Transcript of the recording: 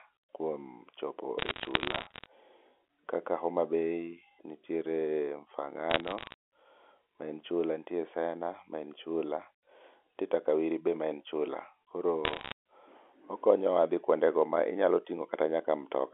kuom chopo e chula kaka Homa Bay nitiere Mufang'ano ma en chula, nitie Sena ma en chula, nitie Takawiri be maen chula koro okonya wa dhi kuonde go inyalo kata ting'o kata nyaka mutoka